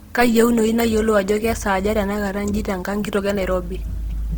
kaayieunoyu nayiolou ajo kesaaja tenakata nji tenkang' kitok enairobi